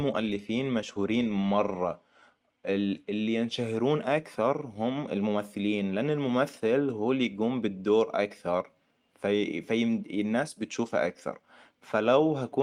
مؤلفين مشهورين مره. اللي ينشهرون اكثر هم الممثلين لأن الممثل هو اللي يقوم بالدور اكثر. فالناس بتشوفه اكثر. فلو هكون